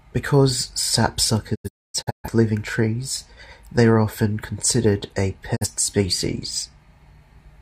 Because sapsuckers attack living trees, they are often considered a pest species.